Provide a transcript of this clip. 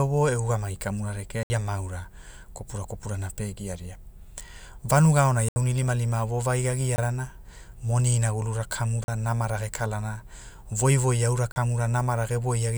e ugamagi kamura rekea ia maura, kopura kopurana pe giaria, vanuga aonai aunilimalima vovagi a giarana, moni inagulura kamura namara ge kalana voivoi aura kamura namara ge wa